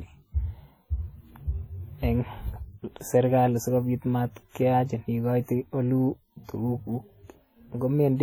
en serikali sikobit mat keyachin ikoite oleu tuguk ngomendoiki